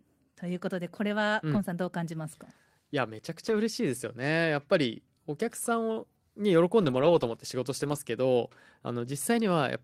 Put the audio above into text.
ということで、これはコンさんどう感じますか、うん、いやめちゃくちゃ嬉しいですよねやっぱりお客さんをに喜んでもらおうと思って仕事してますけどあの実際にはやっぱ